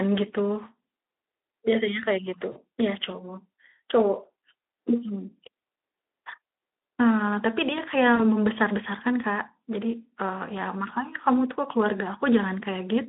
gitu. Biasanya kayak gitu. Ya cowok, cowok. Mm. Eh, tapi dia kayak membesar-besarkan Kak. Jadi eh, ya makanya kamu tuh ke keluarga aku jangan kayak gitu.